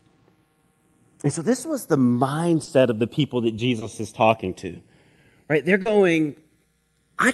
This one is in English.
And so this was the mindset of the people that Jesus is talking to. Right? They're going, I